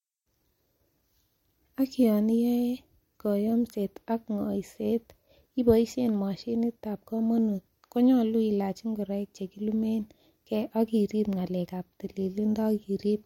Ak yon iyoe koyomset ak ngoiset iboishen mashinitab komonut konyolu ilaach ingoroik che kilumen gee ak irib ngalek ab tililindo ak irib